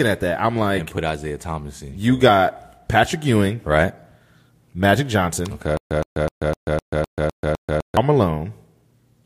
at that. I'm like, and put Isiah Thomas in. You got Patrick Ewing, right? Magic Johnson, okay. Malone,